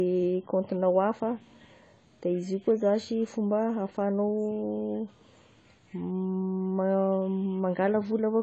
kaontinao hafa, de izy koa zashy fomba afahanao mangala vola avao